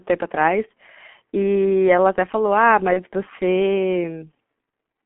tempo atrás, e ela até falou: Ah, mas você.